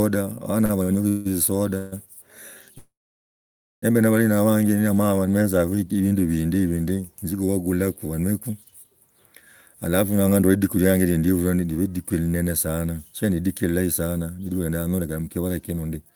abana banywekho, tzisoda nimbe na abalina abanje nibamala banywetsakho ebindu bindi ibo ndii tnzie kubagulakho banyweku. Halafu nangwa lidiku lilahi sana. Sasa emala